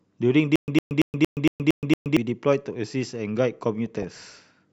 during this be deployed to assist and guide commuters